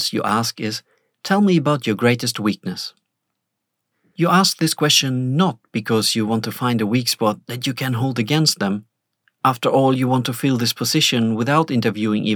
you ask is Tell me about your greatest weakness. You ask this question not because you want to find a weak spot that you can hold against them. After all, you want to fill this position without interviewing